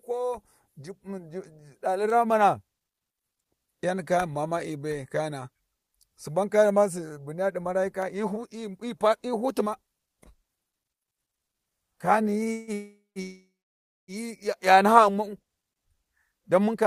ko jubun jid alli raa mana yani kayani bu ma iya be'e kayana'a suban kayani ma subu niyya ɗi marayai hyi huti ma, kayani hyi hyi ya nahaghum ma'u don mun kayani